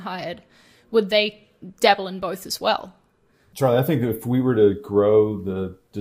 hired, would they dabble in both as well. Charlie, I think if we were to grow the